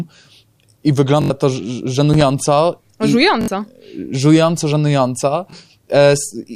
i wygląda to żenująco. Żująco. Żująco, żenująco. E,